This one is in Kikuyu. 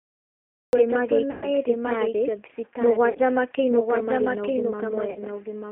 Mĩrongo ere magiĩikio thibitarĩ. Mũgwanja makĩinũka marĩ na ũgima mwega.